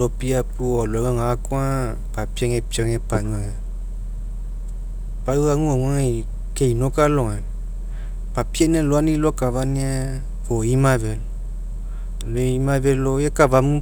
piapu, o alo auga gakoa, papie age piau ega pagua ageloa. Pom aguguaga keinoka alogaina. Papie anina loani loakafania foima felo. Foimafelo, oi akafamu